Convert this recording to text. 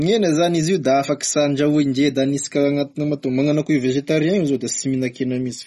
gn'hena zany izy io da afaky sy andrahoa ndre da aniasika agnatin'amatao, magnano akô e vegetarien io zao da sy mihina-kena minsy